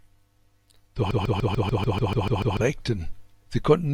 Doch reckten, sie konnten